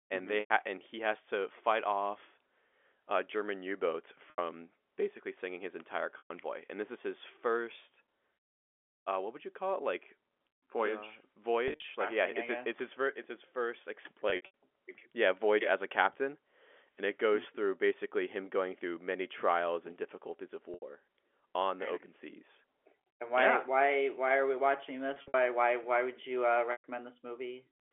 and mm-hmm. they ha- and he has to fight off uh, German U-boats from basically singing his entire convoy. And this is his first. Uh, what would you call it? Like Voyage. Uh, voyage. Like yeah, it's it's his first it's his first ex- like yeah voyage as a captain, and it goes mm-hmm. through basically him going through many trials and difficulties of war on the open seas. And why yeah. why why are we watching this? Why why why would you uh, recommend this movie,